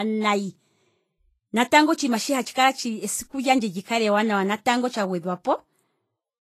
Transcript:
nayi, natango otshiima shoka opo esiku lyandje li kale ewanawa tsha gwedhwapo,